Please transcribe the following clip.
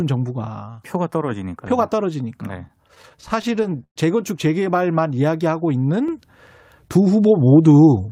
정부가 표가 떨어지니까 표가 떨어지니까 네. 사실은 재건축 재개발만 이야기하고 있는 두 후보 모두